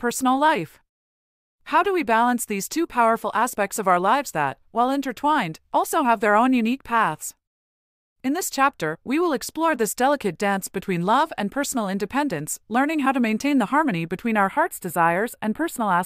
personal life. How do we balance these two powerful aspects of our lives that, while intertwined, also have their own unique paths? In this chapter, we will explore this delicate dance between love and personal independence, learning how to maintain the harmony between our heart's desires and personal